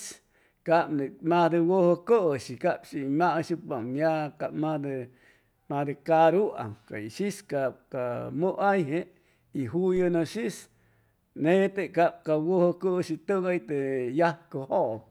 cap net majde wʉjʉ cʉshi cap shi hʉy mahʉyshucpaam ya cap majde majde caruam cay shis cap ca mʉhayje y juyʉnʉ shis nete cap ca wʉjʉ cʉshitʉgay te yajcʉjʉpʉ